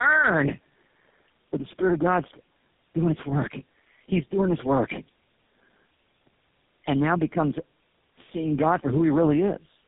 turn where the Spirit of God's doing its work. He's doing His work. And now becomes seeing God for who He really is